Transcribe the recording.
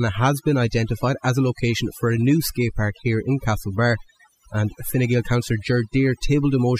has been identified as a location for a new skate park here in Castlebar, and Fine Gael councillor Ger Deere tabled a motion